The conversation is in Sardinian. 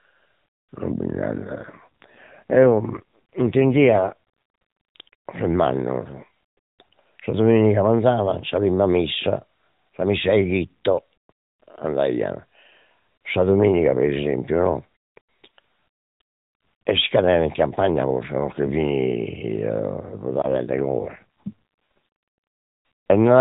non bind'andat, eo intedia sos mannos, sa dominiga manzana, sa primma missa, sa missa 'e chitto andaian sa dominiga pre esempiu no, est c'andaian in campagna posca nocche fin sas 'odales de oe, e naraian